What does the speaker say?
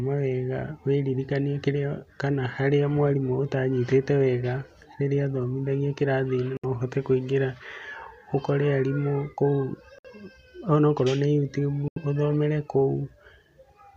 wega wĩririkanie kĩrĩa kana harĩa mwarĩmũ ũtanyitĩte wega rĩrĩa athomithagia kĩrathinĩ no ũhote kũingĩra ũkore arimũ kũu ũnawakorwo nĩ Youtube ũthomere kũu